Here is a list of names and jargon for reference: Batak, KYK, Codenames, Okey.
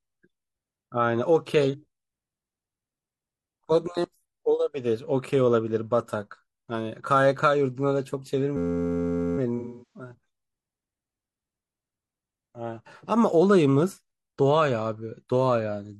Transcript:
Aynen okey. Codenames olabilir. Okey olabilir. Batak. Hani KYK yurduna da çok çevirmeyelim Ha. Ama olayımız doğa ya abi. Doğa yani.